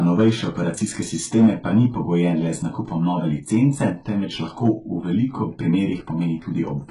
na novejše operacijske sisteme pa ni pogojen le z nakupom nove licence, temveč lahko v veliko primerih pomeni tudi